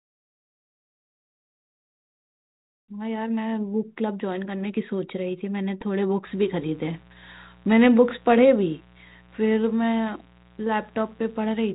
हाँ यार मैं बुक क्लब ज्वाइन करने की सोच रही थी मैंने थोड़े बुक्स भी खरीदे मैंने बुक्स पढ़े भी फिर मैं लैपटॉप पे पढ़ रही